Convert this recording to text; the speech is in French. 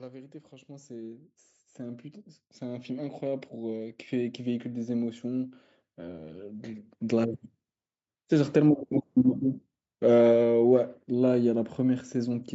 la vérité, franchement, c'est c'est un, put- c'est un film incroyable pour, euh, qui, fait- qui véhicule des émotions, euh, de, de la... C'est genre tellement... Euh, ouais, là, il y a la première saison qui